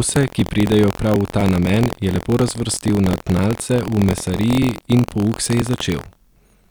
Kose, ki pridejo prav v ta namen, je lepo razvrstil na tnalce v mesariji in pouk se je začel.